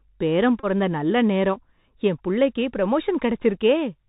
பேரன் பொறந்த நல்ல நேரம்... என் பிள்ளைக்கு ப்ரொமோஷன் கெடைச்சிருக்கே...